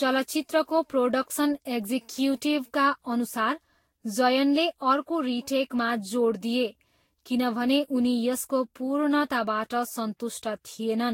चलचित्रको प्रोडक्सन एक्जिक्युटिभका अनुसार, जयनले अर्को रिटेकमा जोड दिए किनभने उनी यसको पूर्णताबाट सन्तुष्ट थिएनन्।